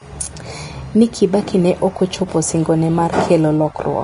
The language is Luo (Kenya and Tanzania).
Ni Kibaki ne ok ochopo singone mar kelo lokruok.